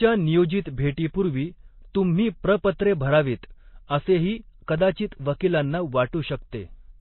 नियोजित भेटीपूर्वी तुम्ही प्रपत्रे भरावीत असेही कदाचित वकिलांना वाटू शकते.